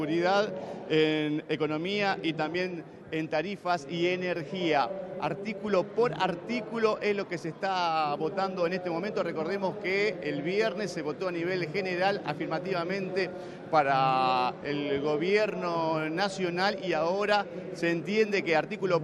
seguridad en economía y también en tarifas y energía artículo por artículo es lo que se está votando en este momento. Recordemos que el viernes se votó a nivel general afirmativamente para el gobierno nacional y ahora se entiende que artículo